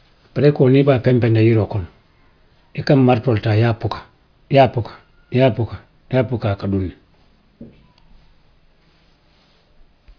Pereekoo niŋ i be a penpeŋ na yiroo kono, i ka maritoo le taa i ye a puka, i ye a puka, i ye a puka, a ka duŋ ne.